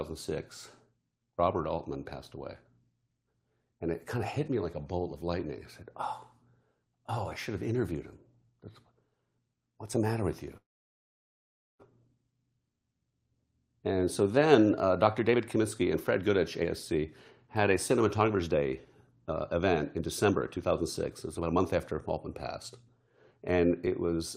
2006, Robert Altman passed away. And it kind of hit me like a bolt of lightning. I said, oh, Oh, I should have interviewed him. That's, what's the matter with you? And so then uh, Dr. David Kaminsky and Fred Goodich, ASC, had a Cinematographer's Day uh, event in December 2006. It was about a month after Halpin passed. And it was